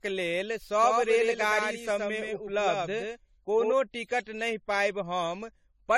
लेल सब रेलगाड़ी सबमे उपलब्ध कोनो टिकट नहि पाबि हम